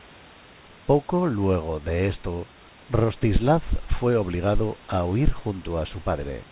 Poco luego de esto Rostislav fue obligado a huir junto a su padre.